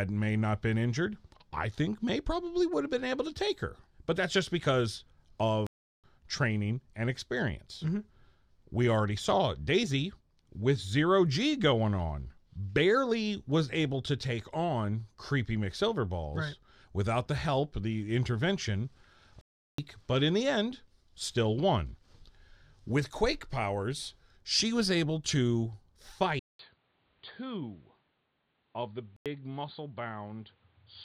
May not been injured, I think May probably would have been able to take her. But that's just because of training and experience. Mm-hmm. We already saw Daisy, with zero G going on, barely was able to take on creepy McSilver balls right. without the help, the intervention Deke, but in the end, still won. With Quake powers, she was able to fight two of the big muscle bound